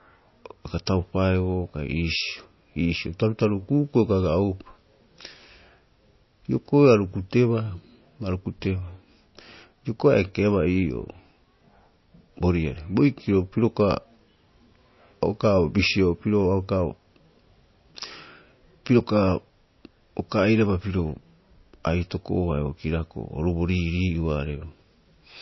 aga taupaeboo kai iisio, iisio. Tarutaru'u ku'uku'u hioko'i ia aga ouupa. Hioko'i aru kutebaa, aru kutebaa. Hioko'i a ekeabaa ii'oo, bo riari, boikiro piro uka, a uka oo bisio piro a uka oo. Piro uka uka airaba piro aitoko haia bo kirako'o, oru bo riirii'ua are